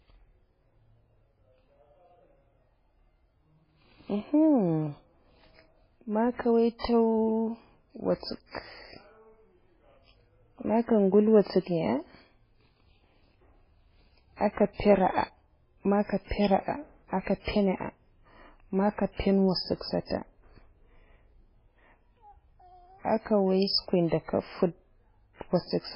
umhumm man nka nwoy ntow watsak man ngul nwatsak ngaya aka mpera'a man ka mpera'a aka mpena man ka mpenna nwatsak sata aka nwoy skwi nda aka n'fwuda watsak